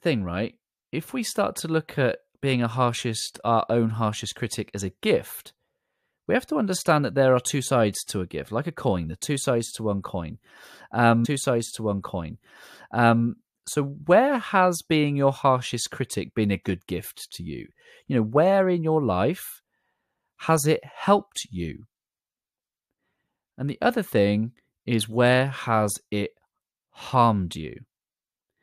thing, right? If we start to look at being a harshest, our own harshest critic as a gift, we have to understand that there are two sides to a gift, like a coin, the two sides to one coin. Um, so, where has being your harshest critic been a good gift to you? You know, where in your life has it helped you? And the other thing is, where has it harmed you?